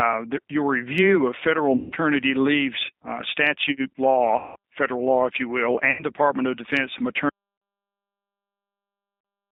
uh, your review of federal maternity leaves uh, statute law, federal law, if you will, and Department of Defense maternity